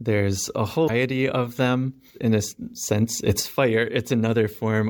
there's a whole variety of them. In a sense, it's fire, it's another form